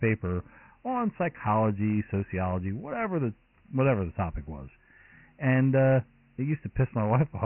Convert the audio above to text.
paper on psychology, sociology, whatever the whatever the topic was. And uh, it used to piss my wife